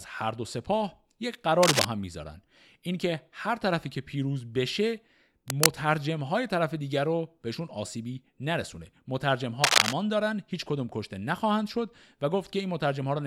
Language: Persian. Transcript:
هر دو سپاه یک قراری با هم میذارن اینکه هر طرفی که پیروز بشه مترجم های طرف دیگر رو بهشون آسیبی نرسونه مترجم ها امان دارن هیچ کدوم کشته نخواهند شد و گفت که این مترجم ها رو